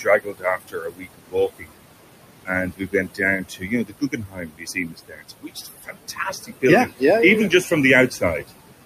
bedraggled after a week of walking. And we went down to, you know, the Guggenheim Museum is there. And so which fantastic building, yeah, yeah, yeah, even yeah. just from the outside.